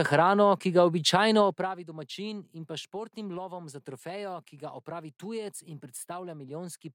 za hrano, ki ga običajno opravi domačin, in pa športnim lovom za trofejo, ki ga opravi tujec in predstavlja milijonski